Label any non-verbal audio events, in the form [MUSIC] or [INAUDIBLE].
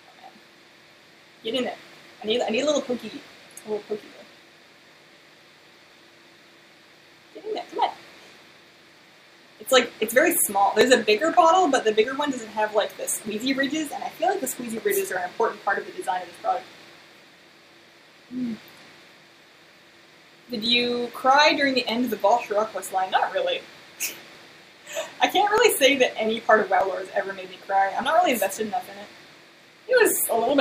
Get in there. I need, I need a little pokey. A little pokey. It's like it's very small. There's a bigger bottle, but the bigger one doesn't have like the squeezy ridges, and I feel like the squeezy ridges are an important part of the design of this product. Mm. Did you cry during the end of the Volch Rockquist line? Not really. [LAUGHS] I can't really say that any part of WoW lore has ever made me cry. I'm not really invested enough in it. It was a little